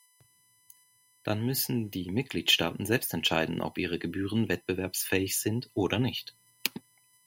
Dann müssen die Mitgliedstaaten selbst entscheiden, ob ihre Gebühren wettbewerbsfähig sind oder nicht.